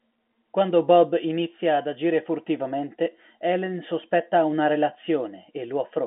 Quando Bob inizia ad agire furtivamente, Helen sospetta una relazione e lo